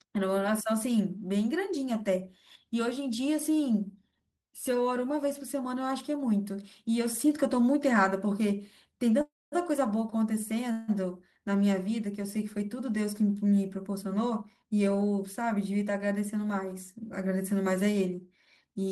Era uma oração, assim, bem grandinha até. E hoje em dia, assim. Se eu oro uma vez por semana, eu acho que é muito. E eu sinto que eu tô muito errada, porque tem tanta coisa boa acontecendo na minha vida que eu sei que foi tudo Deus que me me proporcionou. E eu, sabe, devia estar agradecendo mais, agradecendo mais a Ele.